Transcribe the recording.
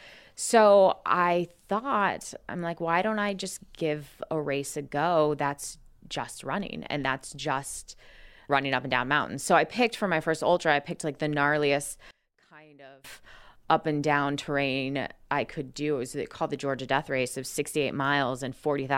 So I thought, I'm like, why don't I just give a race a go that's just running and that's just running up and down mountains? So I picked for my first ultra, I picked like the gnarliest kind of up and down terrain I could do. It was called the Georgia Death Race of 68 miles and 40,000